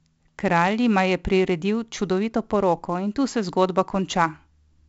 Kralj jima je priredil čudovito poroko, in tu se zgodba konča!